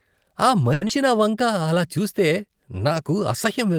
ఆ మనిషి నా వంక అలా చూస్తే నాకు అసహ్యం